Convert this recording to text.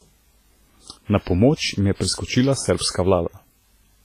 Na pomoč jim je priskočila srbska vlada.